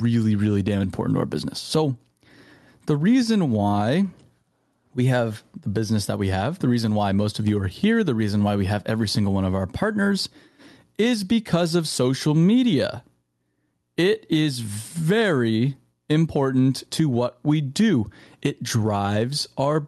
really, really damn important to our business. So, the reason why we have the business that we have, the reason why most of you are here, the reason why we have every single one of our partners is because of social media. It is very important to what we do, it drives our